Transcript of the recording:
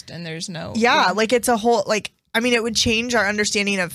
and there's no yeah, like it's a whole like I mean, it would change our understanding of